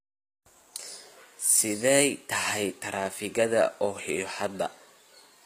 sidee tahay taraafikada Ohio hadda?